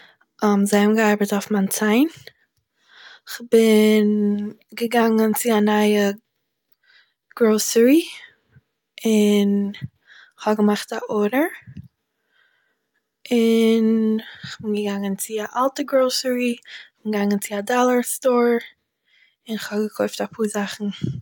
זיי האבן געארבעט אויף מיין ציין, כ'בין געגאנגען צו א נייע גראסערי און כ'האב געמאכט א ארדער, און איך בין געגאנגען צו א אלטע גראסערי, איך בין געגאנגען צו א דאלער סטור און איך האב געקויפט א פאר זאכן